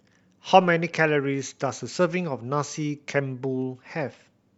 how many calories does a serving of Nasi Campur have